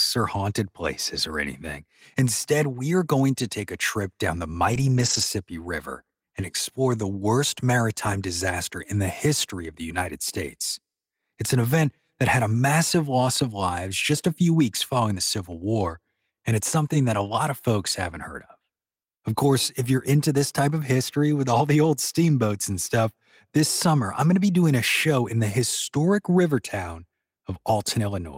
or haunted places or anything. Instead, we are going to take a trip down the mighty Mississippi River and explore the worst maritime disaster in the history of the United States. It's an event that had a massive loss of lives just a few weeks following the Civil War, and it's something that a lot of folks haven't heard of. Of course, if you're into this type of history with all the old steamboats and stuff, this summer I'm going to be doing a show in the historic river town of Alton, Illinois.